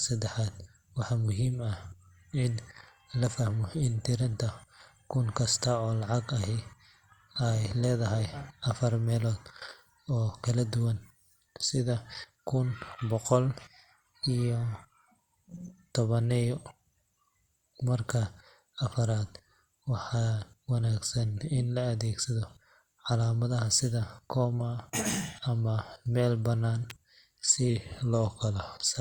saddexaad, waxaa muhiim ah in la fahmo in tirada kun kasta oo lacag ahi ay leedahay afar meelood oo kala duwan sida kun, boqol, iyo tobaneeyo. Marka afaraad, waxaa wanaagsan in la adeegsado calaamadaha sida comma ama meel bannaan si loo kala saaro.